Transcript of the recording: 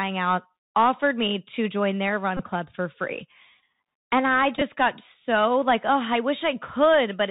out offered me to join their run club for free. And I just got so like, oh, I wish I could, but